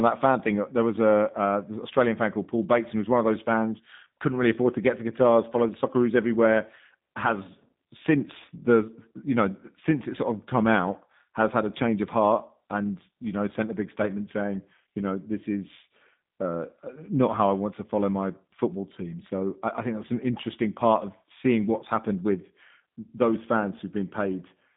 that fan thing. There was a uh, this Australian fan called Paul Bateson, who was one of those fans couldn't really afford to get to guitars, followed the Socceroos everywhere. Has since the you know since it sort of come out, has had a change of heart and you know sent a big statement saying you know this is. Uh, not how I want to follow my football team. So I, I think that was an interesting part of seeing what's happened with those fans who've been paid